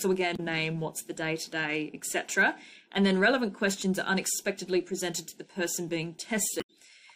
So again, name, what's the day today, etc. And then relevant questions are unexpectedly presented to the person being tested